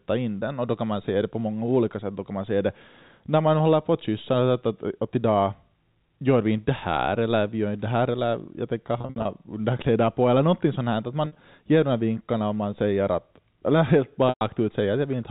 sätta in den. Och då kan man säga det på många olika sätt. Då kan man säga det när man håller på att kyssa, att, att, att idag gör vi inte det här, eller vi gör inte det här, eller jag tänker ha mina underkläder på, eller någonting sånt här. Att man ger de här vinkarna och man säger att, eller helt bara rakt ut säger att jag vill inte